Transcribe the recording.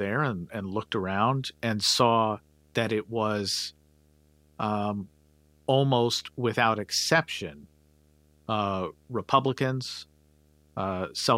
there and, and looked around and saw that it was um, almost without exception, uh, Republicans, uh, self